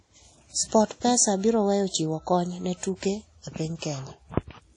Sportpesa biro weyo chiwo kony ne tuke e piny Kenya